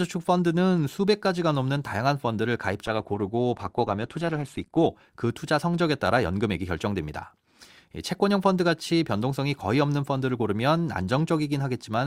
펀드는 수백 가지가 넘는 다양한 펀드를 가입자가 고르고 바꿔가며 투자를 할 수 있고 그 투자 성적에 따라 연금액이 결정됩니다. 예, 채권형 펀드 같이 변동성이 거의 없는 펀드를 고르면 안정적이긴 하겠지만